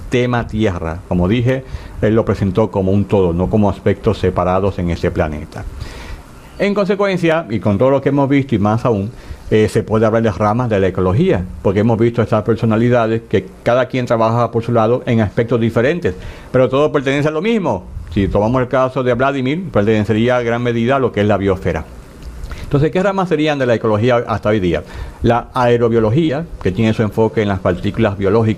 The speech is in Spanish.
Sistema Tierra, como dije, él lo presentó como un todo, no como aspectos separados en ese planeta. En consecuencia, y con todo lo que hemos visto y más aún, eh, se puede hablar de ramas de la ecología, porque hemos visto estas personalidades que cada quien trabaja por su lado en aspectos diferentes, pero todo pertenece a lo mismo. Si tomamos el caso de Vladimir, pertenecería a gran medida a lo que es la biosfera. Entonces, ¿qué ramas serían de la ecología hasta hoy día? La aerobiología, que tiene su enfoque en las partículas biológicas